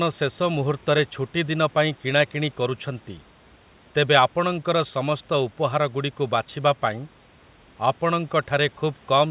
ଶେଷ ମୁହୂର୍ତ୍ତରେ ଛୁଟିଦିନ ପାଇଁ କିଣାକିଣି କରୁଛନ୍ତି, ତେବେ ଆପଣଙ୍କର ସମସ୍ତ ଉପହାରଗୁଡ଼ିକୁ ବାଛିବା ପାଇଁ ଆପଣଙ୍କଠାରେ ଖୁବ କମ୍